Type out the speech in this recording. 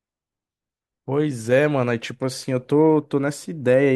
Pois é, mano. Aí, tipo assim, eu tô, tô nessa ideia aí,